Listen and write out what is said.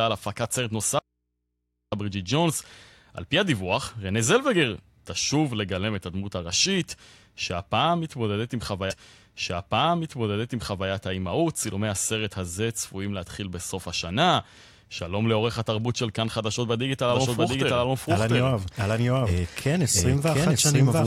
על הפקת סרט נוסף בריג'י ג'ונס. על פי הדיווח, רנה זלבגר תשוב לגלם את הדמות הראשית, שהפעם מתמודדת עם חוויית האימהות. צילומי הסרט הזה צפויים להתחיל בסוף השנה. שלום לעורך התרבות של כאן חדשות בדיגיטל, אלון פרוכטר. אהלן יואב. אה, כן, 21 שנים עברו